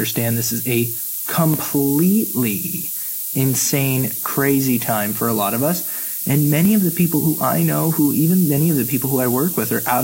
understand this is a completely insane, crazy time for a lot of us. And many of the people who I know, who even many of the people who I work with, are out